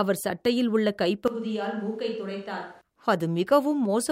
அவர் சட்டையில் உள்ள கைப் பகுதியால் மூக்கைத் துடைத்தார், அது மிகவும்